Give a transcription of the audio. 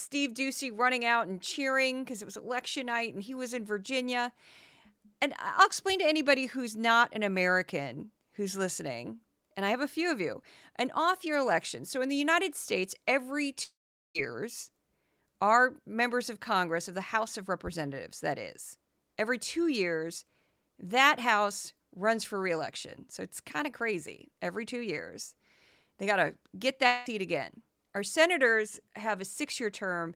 Steve Doocy running out and cheering because it was election night and he was in Virginia. And I'll explain to anybody who's not an American who's listening, and I have a few of you, an off year election. So in the United States, every years, our members of Congress, of the House of Representatives, that is, every two years, that House runs for reelection. So it's kind of crazy. Every two years, they got to get that seat again our senators have a six year term.